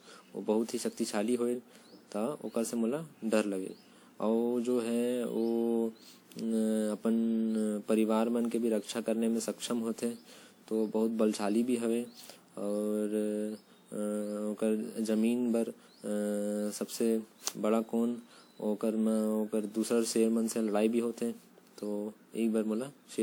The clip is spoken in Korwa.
म। अपन परिवार के रक्षा करे भी ओ हर हमेषा